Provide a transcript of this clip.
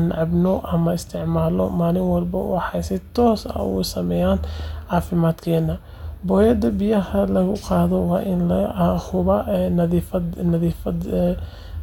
cabno ama an isticmalno malin walba waxee si tos ah usameyan cafimaad kena wayo biyaha hadi lagu qadho waa in la